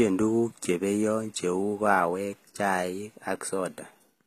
tuguk che peiyo cheu kawek, chaik ak soda